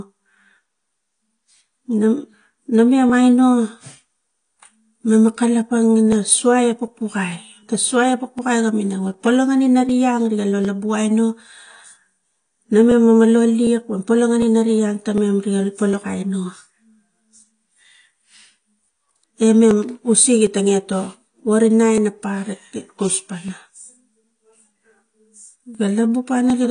num num numem maino nu a kalapang ina suai i pupukai ta suai pupukai nak minang ina nuk pola a mane ia neri ga lolobuai no nanu na nonoliak no pololang neri ia pololang tamen ral no polok ai nu imem usil i tanga etok vari ne ina pa ga pus paina ga labuk paina ina